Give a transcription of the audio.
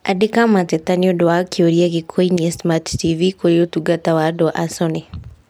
Andĩka mateta nĩũndũ wa kĩũria gĩkoniĩ smart t.v. kũrĩ ũtungata wa andũ wa Sony